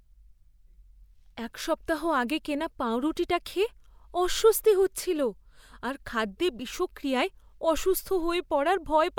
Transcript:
এক সপ্তাহ আগে কেনা পাঁউরুটিটা খেয়ে অস্বস্তি হচ্ছিল আর খাদ্যে বিষক্রিয়ায় অসুস্থ হয়ে পড়ার ভয়